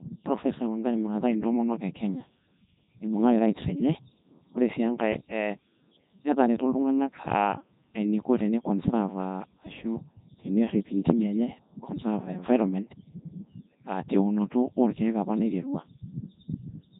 Professor Wangare Maathai intomonok ekenya, eibung'aki rights enye. Ore sii enkae netareto eneiko teneiconserve ashu tenerip intimi enye conserve environment teunoto apa oolkeek apa naiterua.